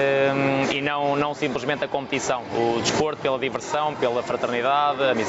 e não, não simplesmente a competição. O desporto pela diversão, pela fraternidade, amizade,